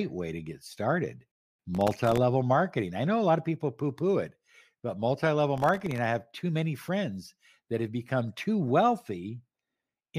way to get started. Multi level marketing. I know a lot of people poo poo it, but multi level marketing, I have too many friends that have become too wealthy